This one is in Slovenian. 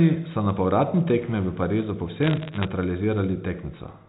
so na povratni tekmi v Parizu povsem nevtralizirali tekmeca.